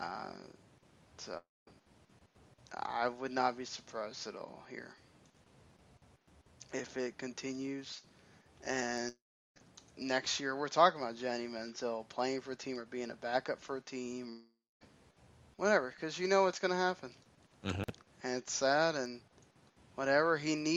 Uh, so I would not be surprised at all here if it continues and next year we're talking about Johnny Manziel playing for a team or being a backup for a team whatever, because you know what's going to happen. Mm-hmm. And it's sad and whatever. He